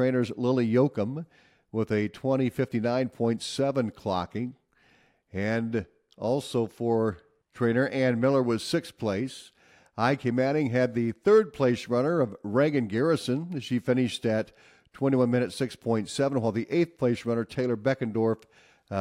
Treynor's Lily Yoakum with a 2059.7 clocking. And also for Treynor Ann Miller was sixth place. Ike Manning had the third place runner of Reagan Garrison. She finished at 21 minutes 6.7, while the eighth place runner Taylor Beckendorf uh,